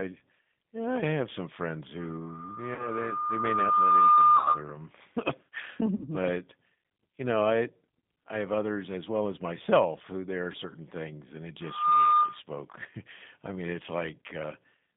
yeah, I have some friends who, yeah, they, they may not let anything bother them, but you know, I I have others as well as myself who there are certain things, and it just really spoke. I mean, it's like uh,